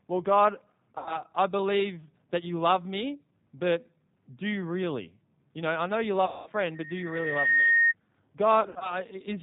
Well, God, I believe that you love me, but do you really? You know, I know you love friend, but do you really love me? God, uh, is